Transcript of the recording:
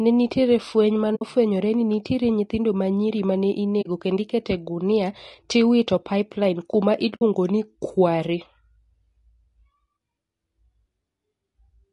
Ne nitiere fweny manofwenyore ni nitiere nyithindo ma nyire mane inego kendo ikete gunia tiwito pipeline kama iluongo ni Kware.